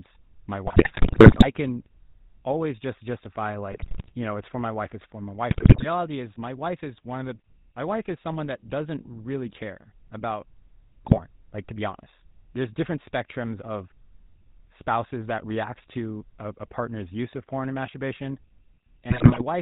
my wife because I can always just justify like, you know, it's for my wife, it's for my wife. But the reality is, my wife is one of the, my wife is someone that doesn't really care about porn. Like to be honest, there's different spectrums of spouses that react to a, a partner's use of porn and masturbation. And my wife